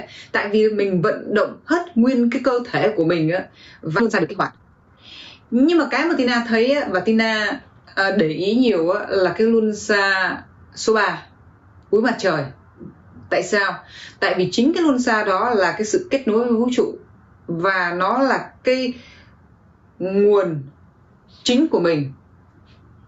tại vì mình vận động hết nguyên cái cơ thể của mình á, và luân xa được kích hoạt nhưng mà cái mà Tina thấy và Tina à, để ý nhiều là cái Lunsa số 3 cuối mặt trời tại sao tại vì chính cái Lunsa đó là cái sự kết nối với vũ trụ và nó là cái nguồn chính của mình